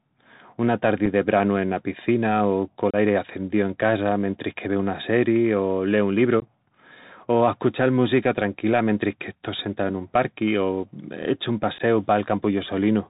una tardi de branu ena picina o col airi acendíu en casa mentris que veu una serii o leu en libru, o ascuchal música tranquila mentris que estó sentau en un parqui o echu un passeu pal campu yo solinu...